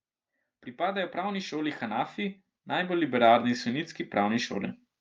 Pripadajo pravni šoli Hanafi, najbolj liberalni sunitski pravni šoli.